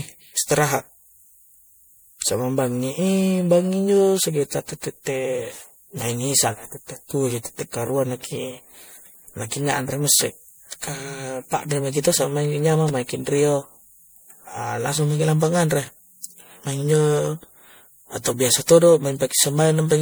istiraha'. samang banging'i, banging'i injo' sekitar te' tette' maeng' isa', te'tte tuju' te'tte karua' nakke' nganre mo isse', kah pa're maki to' samaing' nyamang maki' rio', a' langsung maki lampa' nganre', maeng njo' atau biasa to do' maeng paki' sambayang nu nampa'